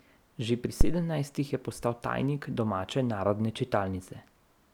Že pri sedemnajstih je postal tajnik domače narodne čitalnice.